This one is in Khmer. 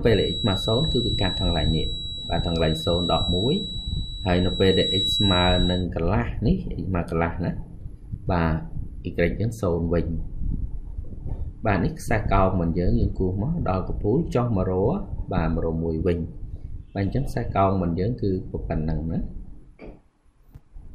ពេល x ស្មើ0គឺវាកាត់ខាងកន្លែងនេះបាទខាងកន្លែង0ដក1ហើយនៅពេលដែល x ស្មើនឹងកន្លះនេះ x ស្មើកន្លះណាបាទ y យើង0វិញបាទនេះខ្សែកោងមិនយើងយើងគូសមកដល់កពូលចុះមករបាទមករមួយវិញបាទអញ្ចឹងខ្សែកោងមិនយើងគឺប៉ុណ្ណឹងណា